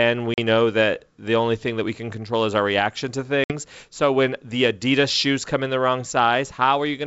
we know that the only thing that we can control is our reaction to things so when the adidas shoes come in the wrong size how are you going